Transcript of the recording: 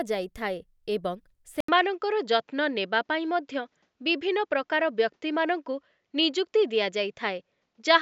ଦିଆଯାଇଥାଏ ଏଵଂ ସେମାନଙ୍କର ଯତ୍ନ ନେବାପାଇଁ ମଧ୍ୟ ବିଭିନ୍ନ ପ୍ରକାର ବ୍ୟକ୍ତିମାନଙ୍କୁ ନିଯୁକ୍ତି ଦିଆଯାଇଥାଏ